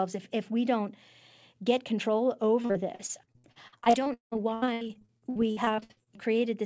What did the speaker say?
if, if we don't get control over this. I don't know why we have created